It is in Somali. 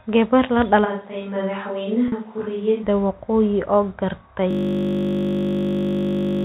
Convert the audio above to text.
Gabar la dhalatay madaxweynaha Kuuriyada Waqooyi oo gaartay